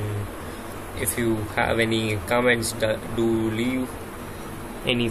and if you have any comments do leave any